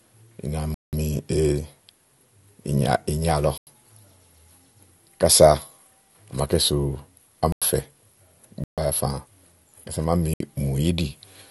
i na ɔmi ee í nyaàlɔ kása à màá kɛsoò ámɔ̀fɛ búáèe fàà kása à màa mì mù íɖì